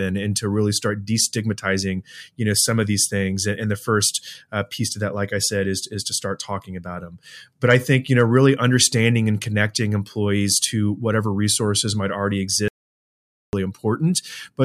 and to really start destigmatizing you know some of these things. And, and the first uh, piece to that, like I said, is is to start talking about them. But I think you know really understanding and connecting employees to whatever resources might already exist really important. But